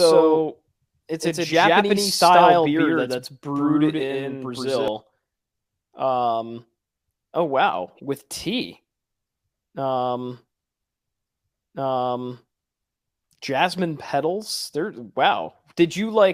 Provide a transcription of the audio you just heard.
So it's a Japanese style beer that's brewed in Brazil. Um, oh wow, with tea, um, jasmine petals. There, wow. Did you like?